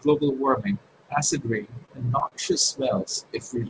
global warming, acid rain, and noxious smells if